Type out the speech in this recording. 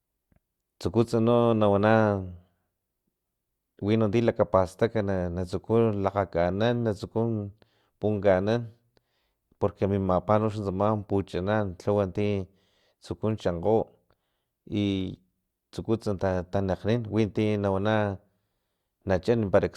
tsukutsa no nawana wino ti lakapastak natsuku lakgakanan natsuku punkanan porque mimapa noxa tsama puchanan lhuwa ti tsuku chankgo i tsukutsa tanakgnan wino ti nawana nachan parak